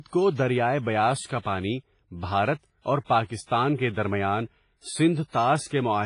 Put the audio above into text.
کو دریائے بیاس کا پانی بھارت اور پاکستان کے درمیان سندھ طاس معاہدے